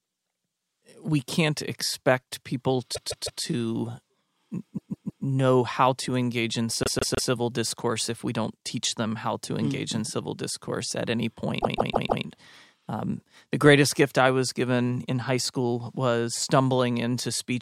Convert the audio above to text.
we can't expect people to know how to engage in civil discourse if we don't teach them how to engage mm-hmm. in civil discourse at any point. Um, the greatest gift I was given in high school was stumbling into speech